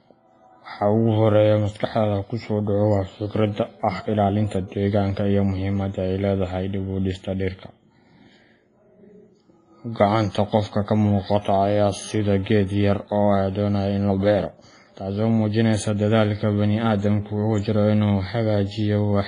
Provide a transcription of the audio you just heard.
waxa ugu horreeya ee maskaxdaada ku soo dhaca waa fikradda ah ilaalinta deegaanka iyo muhiimada ay leedahay dib u dhiska dhirta. Gacanta qofka ka muuqata ayaa sidda geed yar oo la doonayo in la beero, taasoo muujinaysa dadaalka bani’aadamku ugu jiro inuu hagaajiyo